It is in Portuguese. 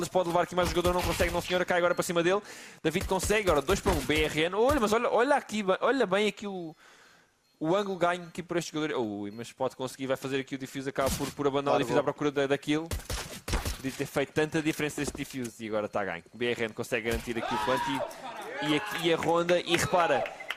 Pode levar aqui mais o jogador. Não consegue. Não, senhora. Cai agora para cima dele. David consegue. Agora 2 para 1. Um. BRN. Olha, mas olha, olha aqui. Olha bem aqui o, o ângulo ganho aqui por este jogador. Ui, mas pode conseguir. Vai fazer aqui o defuse. Acaba por, por abandonar claro, o defuse à procura da, daquilo. Podia ter feito tanta diferença este defuse. E agora está ganho. O BRN consegue garantir aqui o plant. E, e aqui a ronda. E repara